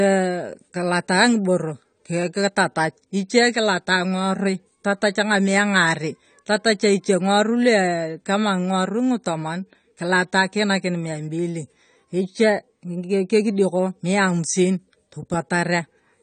too kilata ng’iboro kitatach, ng’iche kilata ng’iworui attach ng’amiyoi ng’arei kitatach ichie ng’iosorui eekam ng’iworui ng’itomoni, kilata kiinakin mia mbili ng’iche kiekidioko mia amsini, topuataria,